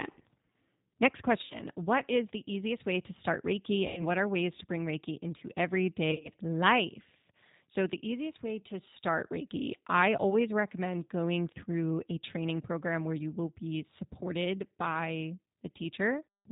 Next question What is the easiest way to start Reiki, what are ways to bring Reiki into everyday life? So, the easiest way to start Reiki, I always recommend going through a training program where you will be supported by the teacher.